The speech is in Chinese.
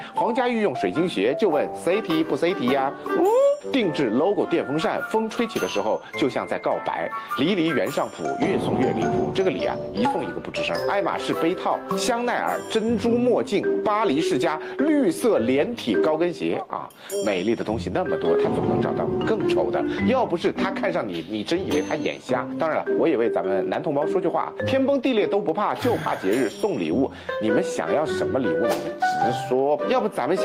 皇家御用水晶鞋，就问 C T 不 C T 呀？呜、定制 logo 电风扇，风吹起的时候就像在告白。离离原上谱，越送越离谱。这个礼啊，一送一个不吱声。爱马仕杯套，香奈儿珍珠墨镜，巴黎世家绿色连体高跟鞋啊，美丽的东西那么多，他总能找到更丑的。要不是他看上你，你真以为他眼瞎。当然了，我也为咱们男同胞说句话：天崩地裂都不怕，就怕节日送礼物。你们想要什么礼物，你们直说。要不咱们